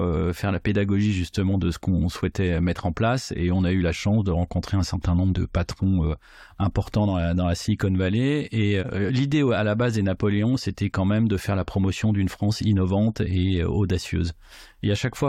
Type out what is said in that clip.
euh, faire la pédagogie justement de ce qu'on souhaitait mettre en place, et on a eu la chance de rencontrer un certain nombre de patrons importants dans la, dans la, Silicon Valley. Et l'idée à la base des Napoléons, c'était quand même de faire la promotion d'une France innovante et audacieuse. Et à chaque fois